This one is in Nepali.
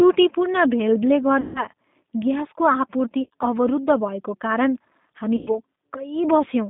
त्रुटिपूर्ण भेल्भले गर्दा ग्यासको आपूर्ति अवरुद्ध भएको कारण हामी भोकै बस्यौँ।